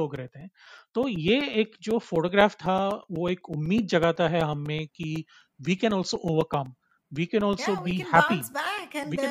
लोग रहते हैं तो ये एक जो फोटोग्राफ था वो एक उम्मीद जगाता है हमें कि we can also overcome we can also yeah, be we can happy bounce back and we there